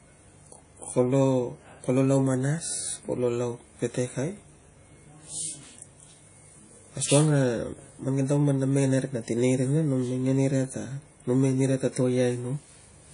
Kolo, kolo lau manas, kolo lau petekai asuang a, mang ke taun man na mengen ari nat i nei rina, no mengen iria ta, no mengen iria ta to i aino.